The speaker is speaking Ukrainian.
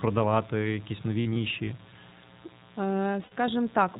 продавати, якісь нові ніші? Е, скажем так,